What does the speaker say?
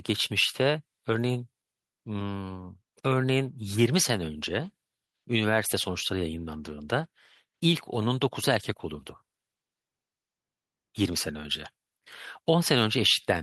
geçmişte örneğin hmm, örneğin 20 sene önce üniversite sonuçları yayınlandığında ilk 10'un 9'u erkek olurdu 20 sene önce. 10 sene önce eşitlendi,